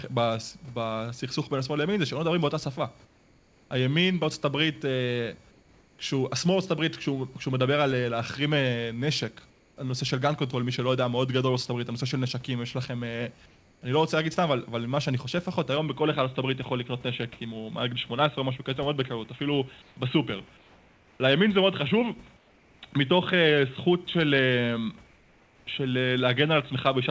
בסכסוך בין השמאל לימין זה שלא מדברים באותה שפה. הימין בארצות הברית, אה, כשהוא, השמאל בארצות הברית, כשהוא, כשהוא מדבר על אה, להחרים אה, נשק, הנושא של גן קונטרול, מי שלא יודע, מאוד גדול בארצות הברית, הנושא של נשקים, יש לכם... אני לא רוצה להגיד סתם, אבל, אבל מה שאני חושב לפחות, היום בכל אחד בארצות הברית יכול לקנות נשק, אם הוא מעל גיל 18 או משהו כזה, מאוד בקרות, אפילו בסופר. לימין זה מאוד חשוב, מתוך uh, זכות של... Uh, של אה, להגן על עצמך בשעה צרה